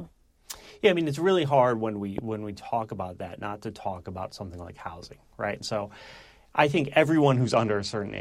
Yeah, I mean it's really hard when we when we talk about that not to talk about something like housing, right? So I think everyone who's under a certain